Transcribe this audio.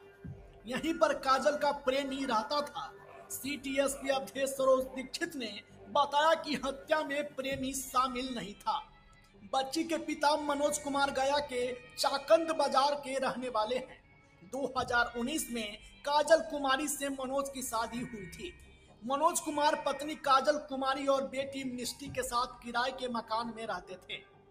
यहीं पर काजल का प्रेमी रहता था सीटीएसपी अध्यक्ष सरोज दीक्षित ने बताया कि हत्या में प्रेमी शामिल नहीं था बच्ची के पिता मनोज कुमार गया के चाकंद बाजार के रहने वाले हैं 2019 में काजल कुमारी से मनोज की शादी हुई थी मनोज कुमार पत्नी काजल कुमारी और बेटी मिष्टी के साथ किराए के मकान में रहते थे